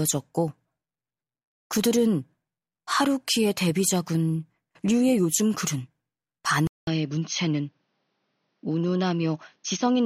이어졌고, 그들은 하루키의 데뷔작은, 류의 요즘 글은, 바나나의 문체는, 운운하며 지성인다운